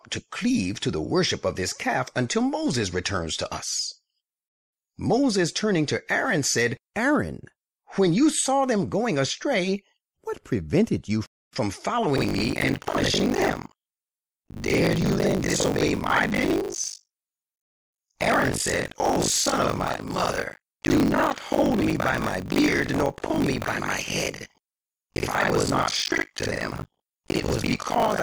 to cleave to the worship of this calf until Moses returns to us. Moses turning to Aaron said, Aaron, when you saw them going astray, what prevented you from following me and punishing them? Dared you then disobey my biddings? Aaron said, O son of my mother, do not hold me by my beard, nor pull me by my head. If I was not strict to them, it was because I